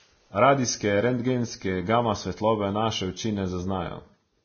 Radijske, rentgenske, gama svetlobe naše oči ne zaznajo.